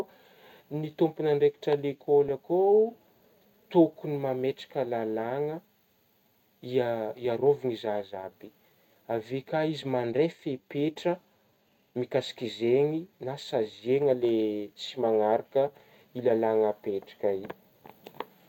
ny tômpon 'andraikitra lekôly akeo tôkony mametraka lalàgna iarovagna zaza aby, avy eo ka izy mandray fepetra mikasika zegny na saziagna le tsy magnaraka io lalàgna apetraka io.